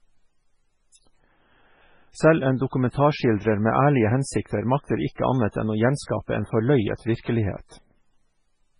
Selv en dokumentarskildrer med ærlige hensikter makter ikke annet enn å gjenskape en forløyet virkelighet.